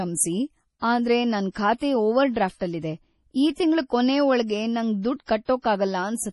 ಕ್ಷಮ್ಸಿ, ಆದ್ರೆ ನನ್ ಖಾತೆ ಓವರ್ ಡ್ರಾಫ್ಟ್‌ಲ್ಲಿದೆ, ಈ ತಿಂಗ್ಳ ಕೊನೇ ಒಳ್ಗೆ ನಂಗ್‌ ದುಡ್ಡ್‌ ಕಟ್ಟೋಕಾಗಲ್ಲ ಅನ್ಸತ್ತೆ.